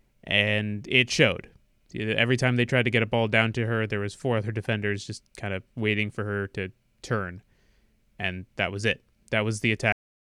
and it showed. Every time they tried to get a ball down to her, there was four other defenders just kind of waiting for her to turn, and that was it. That was the attack